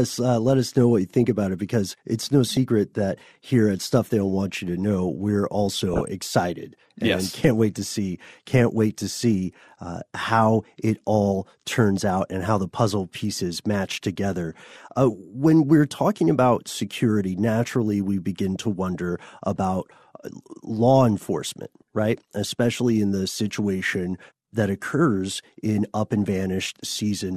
us uh, let us know what you think about it because it's no secret that here at Stuff They Don't Want You to Know, we're also excited and yes. can't wait to see can't wait to see uh, how it all turns out and how the puzzle pieces match together. Uh, when we're talking about security, naturally we begin to wonder about uh, law enforcement, right? Especially in the situation that occurs in Up and Vanished season